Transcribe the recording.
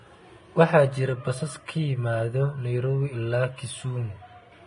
waxaa jira basas ka yimaada nairobi ilaa kisumu